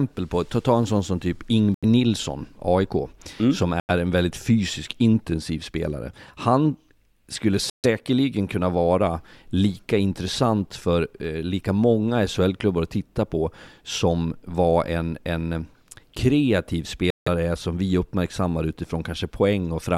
på ta, ta en sån som typ Ingberg Nilsson, AIK, mm. som är en väldigt fysisk, intensiv spelare. Han skulle säkerligen kunna vara lika intressant för eh, lika många SHL-klubbar att titta på som var en, en kreativ spelare är som vi uppmärksammar utifrån kanske poäng och